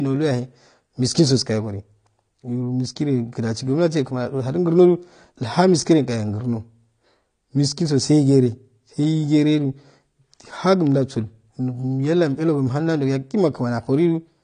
nalu yahe miskinso iskariyo gonu uru miskike yo gijasi juniyaso eh kmani aja lharun gurnoju ilha miskiri anka gurno miskinso sai gere sai kereju ha gumjaso nu yala hm chalogo umm